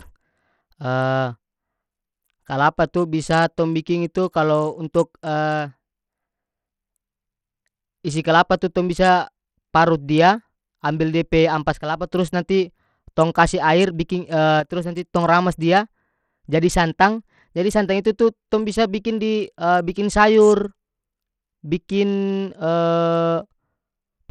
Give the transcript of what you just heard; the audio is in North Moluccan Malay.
kalapa tu bisa tong biking itu kalo untuk isi kalapa tu tong bisa parut dia ambel dia pe ampas kalapa trus nanti tong kasi air biking trus nanti tong ramas dia jadi santang jadi santang itu tu tong bisa bikin di bikin sayur bikin